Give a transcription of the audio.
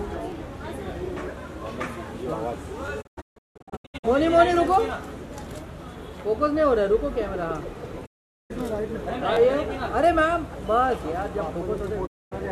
मोनी मोनी रुको फोकस नहीं हो रहा रुको कैमरा में राइट में अरे मैम बस यार जब कैमरा